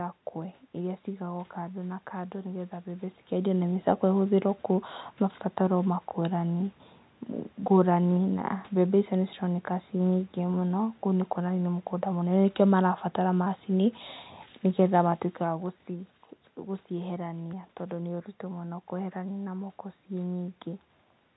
mĩcakwe, iria cigagwo kando na kando, nĩgetha mbembe cikendio na mĩcakwe kũhũthĩrwo kũrĩ mabataro ngũrani, ngũrani, na mbembe icio nĩ cironeka ciĩ nyingĩ mũno, kũu nĩ kuonania nĩ mũgũnda mũnene, nĩkĩo marabatara macini, nĩgetha matuĩke a gũcieharania. Tondũ nĩ ũritũ mũno kweherania na moko ciĩ nyingĩ.